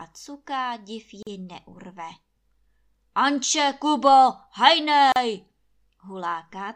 cuká, div ji neurve. Anče, Kubo, hajnej! huláká